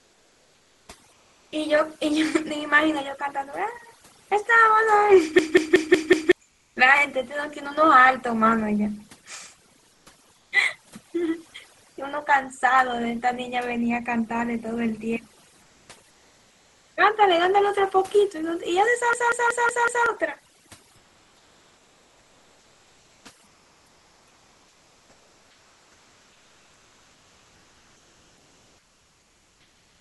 Y yo, y yo me imagino yo cantando, "Ah, estamos ahí". La gente tiene tiene unos altos, mano, ya. Y uno cansado de esta niña venía a cantarle todo el tiempo. Cántale, dándole otro poquito. Y, no- y ya se sabe, otra.